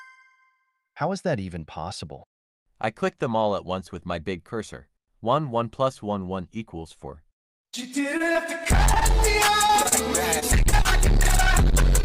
How is that even possible? I clicked them all at once with my big cursor. 1 1 plus 1 1 equals 4.